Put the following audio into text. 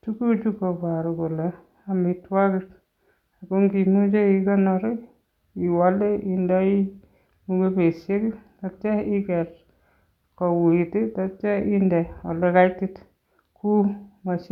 Tukuchu koporu kole amitwokik ako nkimeche ikonor, iwole indei mukepeshek atya iker kouit tatya inde olekaitit ku